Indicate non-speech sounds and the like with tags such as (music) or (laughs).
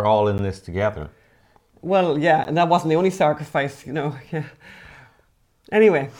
all in this together. Well, yeah, and that wasn't the only sacrifice, you know. (laughs) Yeah. Anyway,